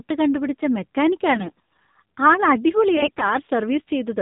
കണ്ടുപിടിച്ച മെക്കാനിക്ക് ആണ്. ആൾ അടിപൊളിയായി കാർ സർവീസ് ചെയ്ത്